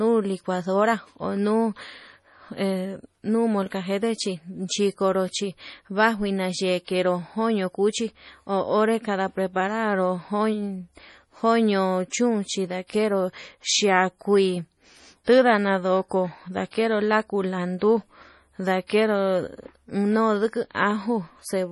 nuu licuadora o nuu he nuu molcajete chí, chikonro chi vajuina yekero joño cuchi ho onre kada preparar nró koño un joño chún chi ndakero xhia kuii tunana ndoko ndakeruu la kulandu, ndakenru nuu nduku ajo